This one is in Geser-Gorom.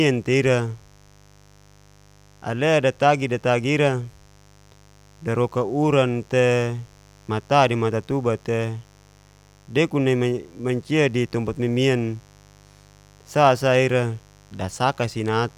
tei ira ale datagi-datagi ira alea daroka uran te, mata di matutuba te, dekun nai mancia di tumpat mimian sa sa'ira dasaka si na'ata,